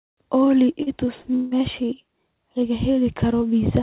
olly i tus meesha aan ka heli karo pizza